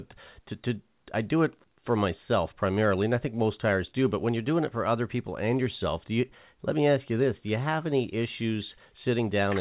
but to to I do it for myself primarily, and I think most tires do. But when you're doing it for other people and yourself, do you? Let me ask you this: Do you have any issues sitting down